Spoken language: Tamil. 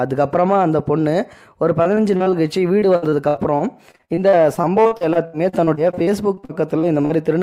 அதுக்கப்புறமா அந்த பொண்ணு ஒரு பதினஞ்சு நாள் கழிச்சு வீடு வந்ததுக்கப்புறம் இந்த சம்பவத்தை எல்லாத்தையுமே தன்னுடைய ஃபேஸ்புக் பக்கத்தில் இந்த மாதிரி திருநங்கை